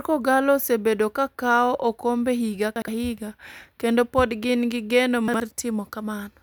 kogallo osebedo ka kawo okombe higa ka higa kendo pod gin gi geno mar timo kamano.